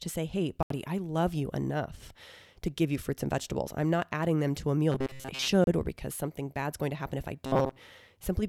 to say, hey, body, I love you enough to give you fruits and vegetables. I'm not adding them to a meal because I should or because something bad's going to happen if I don't, simply